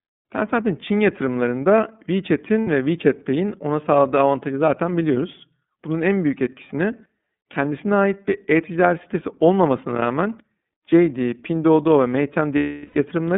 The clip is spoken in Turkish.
Tencent'in Çin yatırımlarında WeChat'in ve WeChat Pay'in ona sağladığı avantajı zaten biliyoruz. Bunun en büyük etkisini kendisine ait bir e-ticaret sitesi olmamasına rağmen JD, Pinduoduo ve Meitan yatırımlarıyla